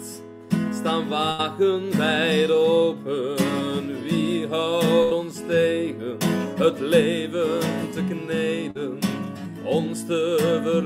staan wagenwijd open die ons tegen het leven te kneden, ons te